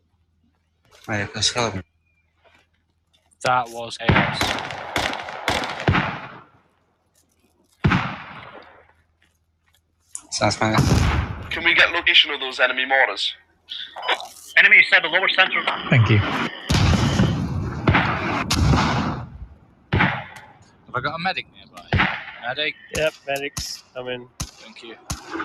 Medic, let's help. That was chaos. Sounds familiar. Can we get location of those enemy mortars? Enemy said the lower center. Thank you. Have I got a medic nearby? Medic? Yep, medics. Come in. Thank you.